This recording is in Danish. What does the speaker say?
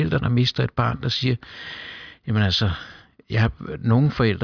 der mister et barn, der siger, jamen altså, jeg, nogle forældre